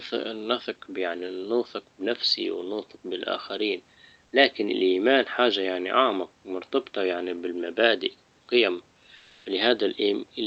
نثق يعني نثق بنفسي ونثق بالاخرين لكن الايمان حاجة يعني اعمق ومرتبطة يعني بالمبادئ والقيم فلهذا